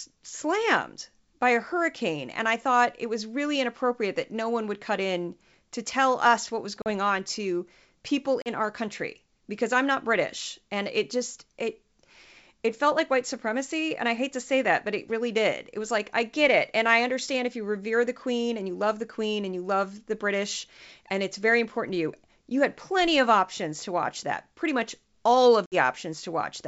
slammed by a hurricane, and I thought it was really inappropriate that no one would cut in to tell us what was going on to people in our country because I'm not British, and it just it it felt like white supremacy, and I hate to say that, but it really did. It was like I get it, and I understand if you revere the Queen and you love the Queen and you love the British, and it's very important to you. You had plenty of options to watch that, pretty much all of the options to watch